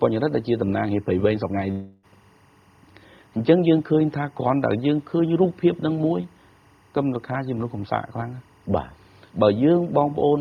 បញ្ញរិទ្ធដែលជាតំណាងហេបៃវែងសប្ងៃអញ្ចឹងយើងឃើញថាគ្រាន់តែយើងឃើញរូបភាពនឹងមួយកំលខាជាមនុស្សកំសាកខ្លាំងបាទបើយើងបងប្អូន